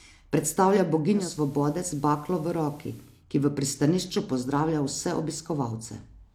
Predstavlja boginjo svobode z baklo v roki, ki v pristanišču pozdravlja vse obiskovalce.